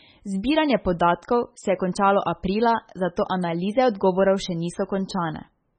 Zbiranje podatkov se je končalo aprila, zato analize odgovorov še niso končane.